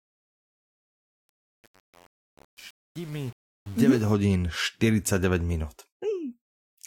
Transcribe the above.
Svoboda, vydává vydavatelstvo Čtimi 9 hodin 49 minut.